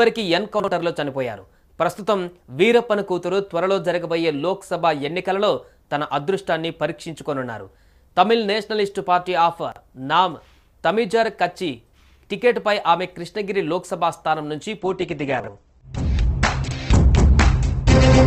చివరికి ఎన్కౌంటర్లో చనిపోయారు ప్రస్తుతం వీరప్పన్ కూతురు త్వరలో జరగబోయే లోక్సభ ఎన్నికలలో తన అదృష్టాన్ని పరీక్షించుకొనున్నారు Tamil nationalist party of Naam Tamilar కచ్చి టికెట్పై ఆమె కృష్ణగిరి లోక్సభ స్థానం నుంచి పోటీకి దిగారు